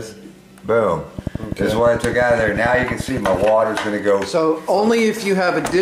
is. Boom. Okay. This is what I took out of there. Now you can see my water's going to go. So only if you have a